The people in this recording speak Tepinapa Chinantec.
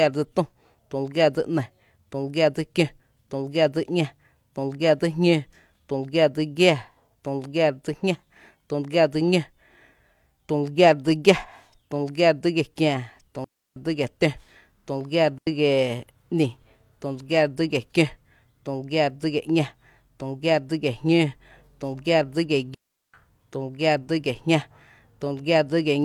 dsi tü, tü lu giá dsi ´ni, tü lu giá dsi kió, tü lu giá dsi ´ñá, tü lu giá dsi jñǿǿ, tü lu giá dsi giaa, tü lu giá dsi jñá, tü lu giá dsi ñó, tü lu dsi giá,, tü lu gia dsi giá kiää,, tü lu gia dsi giá tǿ, tü lu gia dsi ‘ni, tü lu gia dsi giá kió, tü lu gia dsi giá ‘ña, tü lu gia dsi giá jñǿǿ, tü lu gia dsi giá tü lu gia dsi giá jñá, tü lu gia dsi giá